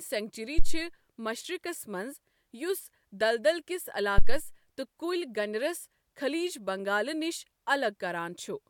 Sanctuary چھِ مَشرِقَس مَنٛز، یُس دَلدَل کِس عَلاقَس تہٕ كُلۍ گنِرس خٔلیٖج بَنٛگالَہٕ نِشہِ الگ كران چُھ۔